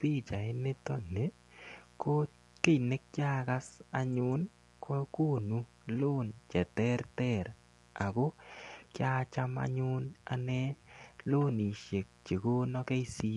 pichaintani ko ki ne kiakas anyun ko konu loan che terter ako kiacham anyun ane lonishek che kona KCB.